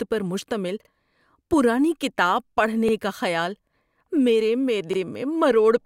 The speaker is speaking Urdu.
پر مشتمل پرانی کتاب پڑھنے کا خیال میرے معدے میں مروڑ